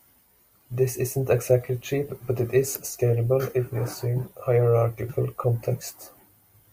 This isn't exactly cheap, but it is scalable if we assume hierarchical contexts.